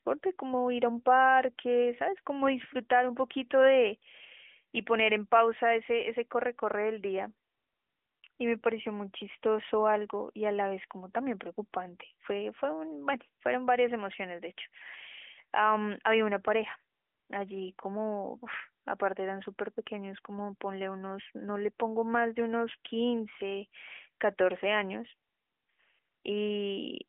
transporte, como ir a un parque, ¿sabes? Como disfrutar un poquito de y poner en pausa ese, ese corre-corre del día. Y me pareció muy chistoso algo y a la vez como también preocupante. Fue, fue un, bueno, fueron varias emociones, de hecho. am, había una pareja allí como, uf, aparte eran súper pequeños, como ponle unos, no le pongo más de unos 15 14 años, y